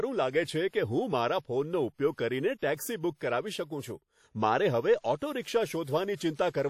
લાગે છે કે હું મારા ફોનનો ઉપયોગ કરીને ટેક્સી બુક કરાવી શકું છું. મારે હવે ઓટો રિક્ષા શોધવાની ચિંતા